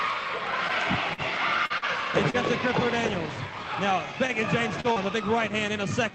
And Jeff the Crippler Daniels now, begging James Storm, a big right hand in a second.